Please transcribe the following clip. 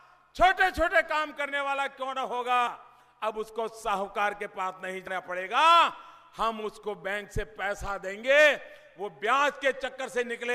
छोटे छोटे काम करने वाला क्यों ना होगा अब उसको साहूकार के पास नहीं जाना पड़ेगा हम उसको बैंक से पैसा देंगे वो ब्याज के चक्कर से निकलेगा